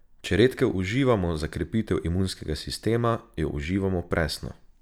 Če redkev uživamo za krepitev imunskega sistema, jo uživamo presno.